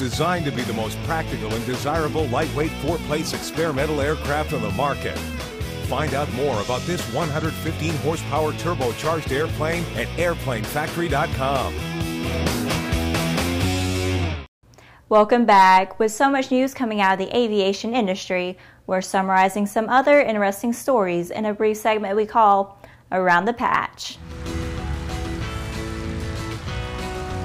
designed to be the most practical and desirable lightweight four place experimental aircraft on the market. Find out more about this 115 horsepower turbocharged airplane at airplanefactory.com. Welcome back. With so much news coming out of the aviation industry, we're summarizing some other interesting stories in a brief segment we call around the patch.